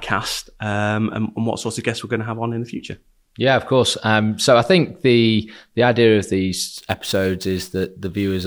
Cast um, and, and, what sorts of guests we're going to have on in the future. Yeah, of course. Um, so I think the the idea of these episodes is that the viewers